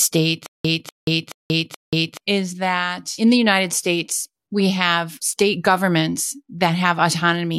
States. is that in the United States, we have state governments that have autonomy